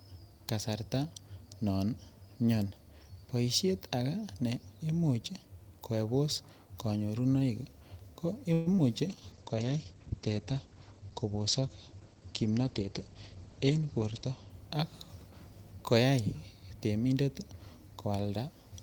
kasarta non myonii boishiet age ne imuch kobose konyorunoik ko imuch koyai teta Kobos kimnatet en borto ak koyai temindet koalda